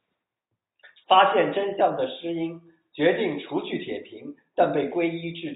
发现真相的诗音决定除去铁平但被圭一制